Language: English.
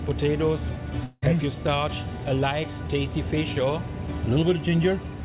potatoes. Mm -hmm. Have your starch, a light, tasty fish, or a little bit of ginger.